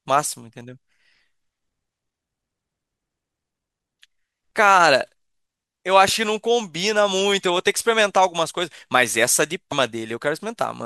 máximo, entendeu? Cara, eu acho que não combina muito. Eu vou ter que experimentar algumas coisas, mas essa de Parma dele eu quero experimentar,